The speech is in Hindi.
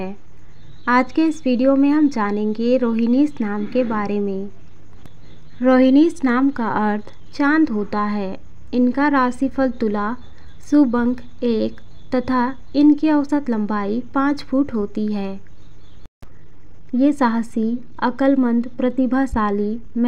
आज के इस वीडियो में हम जानेंगे रोहिणीस नाम के बारे में रोहिणीस नाम का अर्थ चांद होता है इनका राशिफल तुला सुबंक एक तथा इनकी औसत लंबाई पाँच फुट होती है ये साहसी अकलमंद प्रतिभाशाली